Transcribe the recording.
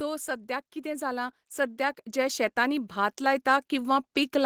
सद्याक कितें जालां, सद्याक जे शेतांनी भात लायता किंवा पीक लायता.